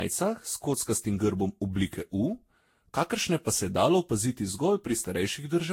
majicah s kockastim grbom oblike U, kakršne pa se je dalo opaziti zgolj pri starejših